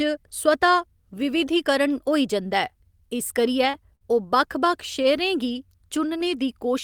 च स्वतः विविधीकरण होई जंदा ऐ, इस करियै ओह्‌‌ बक्ख बक्ख शेयरें गी चुनने दी कोशश